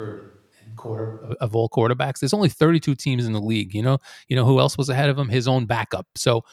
in quarter of all quarterbacks. There's only 32 teams in the league. You know, you know who else was ahead of him? His own backup. So